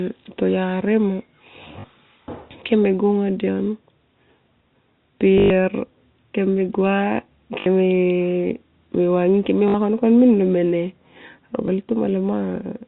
toyare ma, keme go nga dian per kem me gua keme vanging keme vakonkon min lo mene ro bel tan alen